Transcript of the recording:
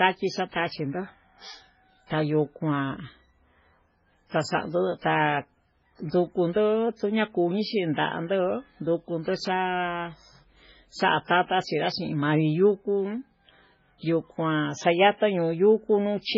kachi chaxanchi ndo'ó tayuu kuan taxando ta ndukundo tuu ñakumi chindan do'o nokundu cha'a yatata xhin manri yukú, yuu kuan xayata yon yukuu